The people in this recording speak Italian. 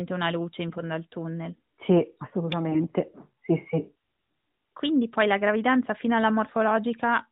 una luce in fondo al tunnel. Sì, assolutamente, sì, sì. Quindi poi la gravidanza fino alla morfologica,